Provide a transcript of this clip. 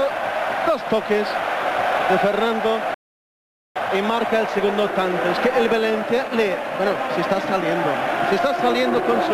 Dos toques de Fernando y marca el segundo tanto. Es que el Valencia bueno, se está saliendo, se está saliendo con su,